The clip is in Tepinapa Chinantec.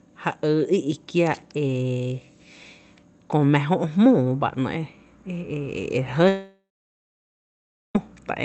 ja yy í’ kiää e kö mⱥ jö’ jmóoó ba ‘néé’ e re ‘mo ta